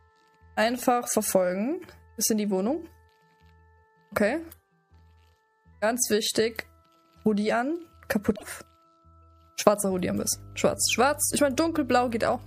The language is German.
Einfach verfolgen. Bis in die Wohnung. Okay. Ganz wichtig. Hoodie an. Kapuze auf. Schwarzer Hoodie am besten. Schwarz, schwarz. Ich meine, dunkelblau geht auch